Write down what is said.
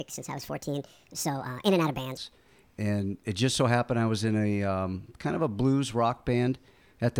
since I was 14, so uh, in and out of bands. And it just so happened I was in a um, kind of a blues rock band at